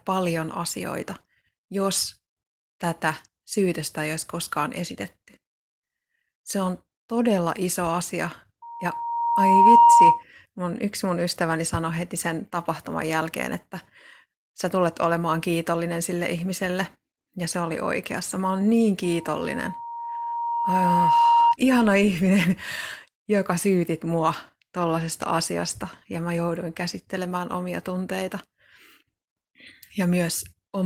paljon asioita, jos tätä syytöstä ei olisi koskaan esitetty. Se on todella iso asia ja ai vitsi, mun, yksi mun ystäväni sanoi heti sen tapahtuman jälkeen, että sä tulet olemaan kiitollinen sille ihmiselle ja se oli oikeassa. Mä oon niin kiitollinen. Oh, ihana ihminen, joka syytit mua tuollaisesta asiasta ja mä jouduin käsittelemään omia tunteita ja myös